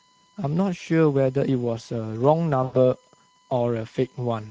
I'm not sure whether it was the wrong number or a fake one